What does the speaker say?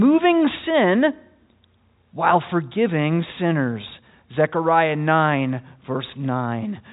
removing sin while forgiving sinners. Zechariah 9, verse 9.